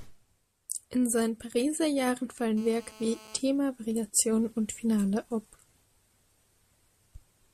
In seine Pariser Jahre fallen Werke wie "Thema, Variationen und Finale, op.